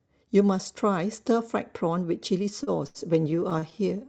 YOU must Try Stir Fried Prawn with Chili Sauce when YOU Are here